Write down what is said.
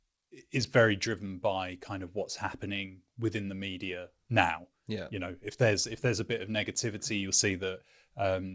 is very driven by kind of what's happening within the media now. Yeah. You know, if there's if there's a bit of negativity, you'll see that um,